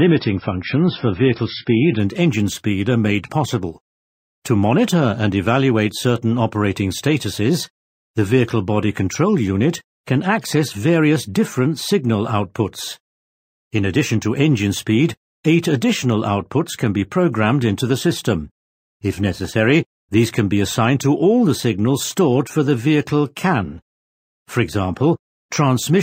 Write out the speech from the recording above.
limiting functions for vehicle speed and engine speed are made possible. To monitor and evaluate certain operating statuses, the Vehicle Body Control Unit can access various different signal outputs. In addition to engine speed, eight additional outputs can be programmed into the system. If necessary, these can be assigned to all the signals stored for the vehicle CAN. For example, transmission